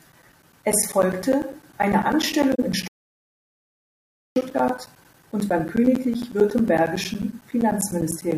Es folgte eine Anstellung in Stuttgart und beim königlich württembergischen Finanzministerium.